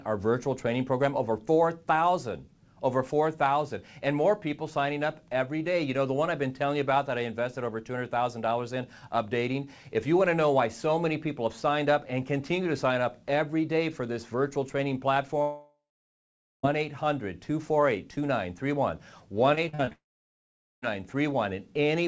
our virtual training program? Over 4,000 over 4,000, and more people signing up every day. You know, the one I've been telling you about that I invested over $200,000 in, updating. If you want to know why so many people have signed up and continue to sign up every day for this virtual training platform, 1 800 248 2931. 1 800 2931, and anybody